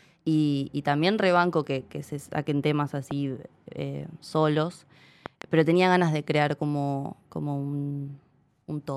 Y, también rebanco que, que, se saquen temas así eh, solos, pero tenía ganas de crear como, un,